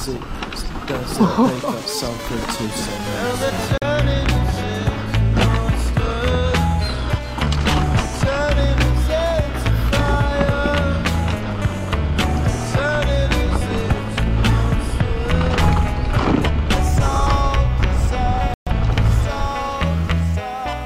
it, does it think of something to say?